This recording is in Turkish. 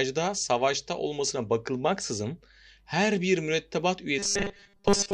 garajda, savaşta olmasına bakılmaksızın her bir mürettebat üyesine pasif